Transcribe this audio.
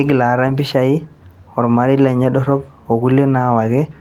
Igil aata impishai olmarei lenye dorop o kulie naawaki